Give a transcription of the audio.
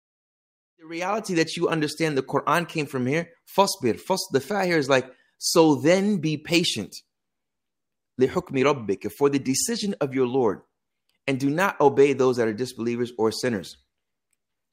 Fasbir. With the reality that you understand the Quran came from here, Fasbir. Fas, the fa here is like, so then be patient. For the decision of your Lord. And do not obey those that are disbelievers or sinners.